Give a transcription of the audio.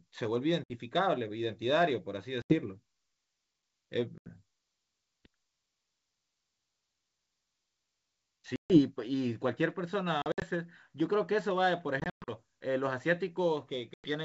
se vuelve identificable, identitario, por así decirlo. Eh, Sí, y, p- y cualquier persona a veces, yo creo que eso va, de, por ejemplo, eh, los asiáticos que, que tienen